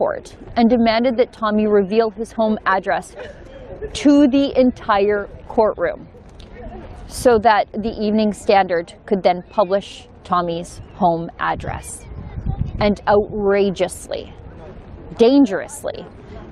court and demanded that Tommy reveal his home address to the entire courtroom so that the Evening Standard could then publish Tommy's home address. And outrageously, dangerously,